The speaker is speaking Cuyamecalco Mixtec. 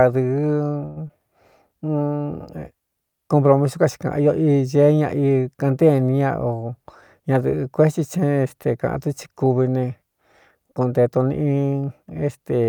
ntadɨ̄ɨ un konpromisu ká xi kāꞌan io i ñee ñaꞌ i kɨ̄ꞌɨn nté ni ña o ñadɨꞌɨ̄ kuetsí cha éste kāꞌan tú tsí kuvi ne kuꞌnte tu niꞌn éste